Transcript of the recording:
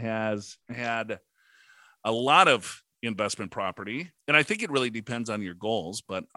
has had a lot of investment property, and I think it really depends on your goals, but